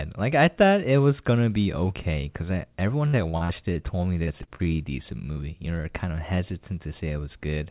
Like I thought it was gonna be okay, cause I, everyone that watched it told me that's a pretty decent movie. You know, they're kind of hesitant to say it was good,